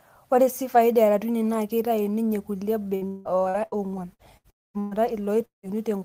Ore sii faida eratuni naa keitayu ninye kulie benia oora oong'uan teshumata iloitayuni